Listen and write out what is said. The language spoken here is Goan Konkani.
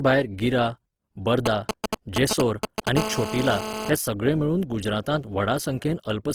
हाचेभायर गिरा, बरदा, जेसोर आनी छोटिला हे सगळे मेळून गुजरातांत व्हडा संख्येन